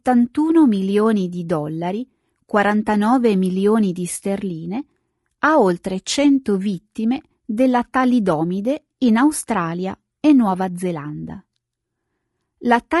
81 milioni di dollari 49 milioni di sterline, a oltre 100 vittime della talidomide in Australia e Nuova Zelanda. La